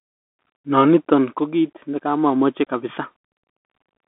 Nanito ko kit nekimamache kabisa.